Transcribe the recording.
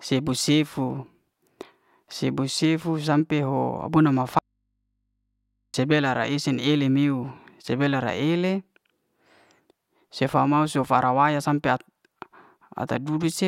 se'bu sefu, se'bu sefu sampe ho abu'nama se bela'ra isi ely'meuw, se be la'ra ele sefa mau sofa wa la ra'wa ya sampe ata duduk